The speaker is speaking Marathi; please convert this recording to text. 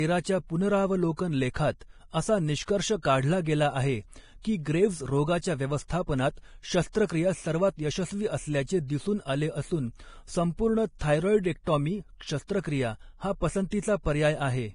तेराच्या पुनरावलोकन लेखात असा निष्कर्ष काढला गेला आहे, की ग्रेव्हज रोगाच्या व्यवस्थापनात शस्त्रक्रिया सर्वात यशस्वी असल्याचे दिसून आले असून, संपूर्ण थायरॉइडेक्टॉमी शस्त्रक्रिया हा पसंतीचा पर्याय आहे.